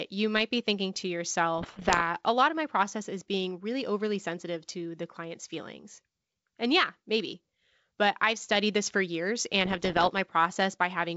you might be thinking to yourself that a lot of my process is being really overly sensitive to the client's feelings. And yeah, maybe. But I've studied this for years and have developed my process by having